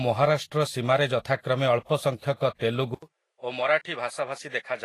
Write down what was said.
ମହାରାଷ୍ଟ୍ର ସୀମାରେ ଯଥାକ୍ରମେ ଅଳ୍ପସଂଖ୍ୟକ ତେଲୁଗୁ ଓ ମରାଠୀ ଭାଷାଭାଷୀ ଦେଖାଯାନ୍ତି